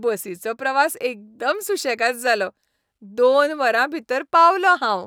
बसीचो प्रवास एकदम सुशेगाद जालो, दोन वरांभीतर पावलों हांव.